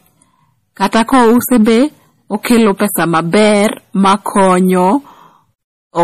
Kata kouse be okelo pesa maber makonyo